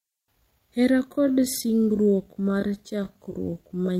Hera, kod singruok mar chakruok